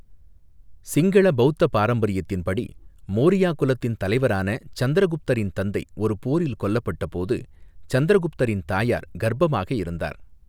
சிங்கள பௌத்த பாரம்பரியத்தின் படி, மோரியா குலத்தின் தலைவரான சந்திரகுப்தரின் தந்தை ஒரு போரில் கொல்லப்பட்டபோது சந்திரகுப்தரின் தாயார் கர்ப்பமாக இருந்தார்.